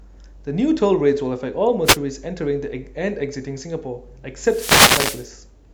the new toll rates will affect all motorists entering and exiting Singapore except motorcyclists